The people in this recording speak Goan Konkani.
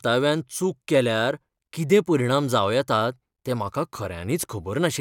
परताव्यांत चूक केल्यार कितें परिणाम जावं येतात ते म्हाका खऱ्यांनीच खबर नाशिल्ले.